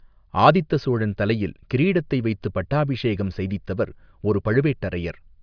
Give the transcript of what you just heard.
ஆதித்த சோழன் தலையில் கிரீடத்தை வைத்துப் பட்டாபிஷேகம் செய்தித்தவர் ஒரு பழுவேட்டரையர்.